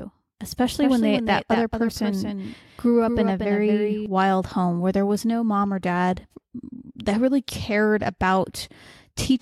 Especially when they that other person grew up in a very wild home where there was no mom or dad that really cared about